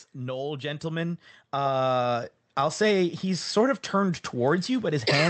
gnoll gentleman. Uh, I'll say he's sort of turned towards you, but his hands